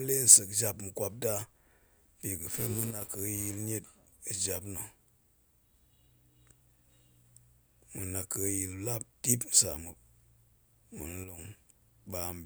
lernsek jap kwapda bi gə fe ma̱ naka̱ buk niet pa̱ jap nna̱, ma̱ na̱ka̱ yil lap dip nsa muop, ma̱nlong